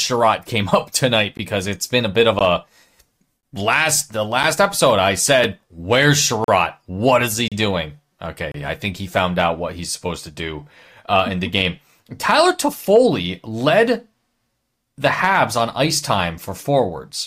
Chiarot came up tonight because it's been a bit of a last the last episode. I said, "Where's Chiarot? What is he doing?" Okay, I think he found out what he's supposed to do uh, in the game. Tyler Toffoli led the Habs on ice time for forwards